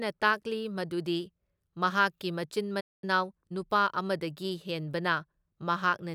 ꯇꯥꯛꯂꯤ ꯃꯗꯨꯗꯤ ꯃꯍꯥꯛꯀꯤ ꯃꯆꯤꯟ ꯃꯅꯥꯎ ꯅꯨꯄꯥ ꯑꯃꯗꯒꯤ ꯍꯦꯟꯕꯅ ꯃꯍꯥꯛꯅ